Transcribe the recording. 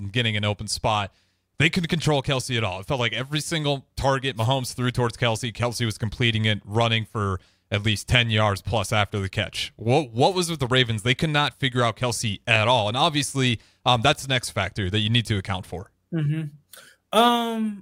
and getting an open spot they couldn't control Kelce at all. It felt like every single target Mahomes threw towards Kelce, Kelce was completing it, running for at least 10 yards plus after the catch. What what was with the Ravens? They could not figure out Kelce at all. And obviously, um, that's the next factor that you need to account for. Mm-hmm. Um,